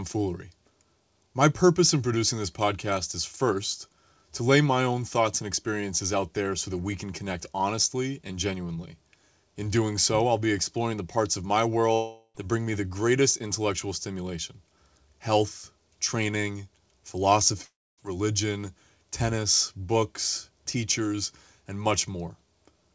Foolery. My purpose in producing this podcast is first, to lay my own thoughts and experiences out there so that we can connect honestly and genuinely. In doing so, I'll be exploring the parts of my world that bring me the greatest intellectual stimulation health, training, philosophy, religion, tennis, books, teachers, and much more.